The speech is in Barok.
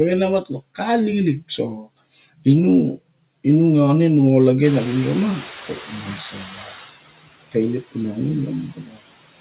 vexenawat lok ka lixilik so, inung lone nu o logen avininora, nu mas a tailep tumangin ma nu ta ba